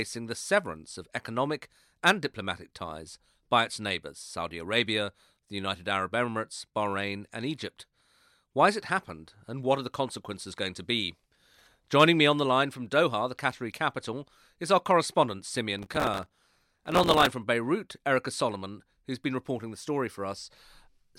facing the severance of economic and diplomatic ties by its neighbours Saudi Arabia, the United Arab Emirates, Bahrain, and Egypt. Why has it happened, and what are the consequences going to be? Joining me on the line from Doha, the Qatari capital, is our correspondent Simeon Kerr. And on the line from Beirut, Erika Solomon, who's been reporting the story for us.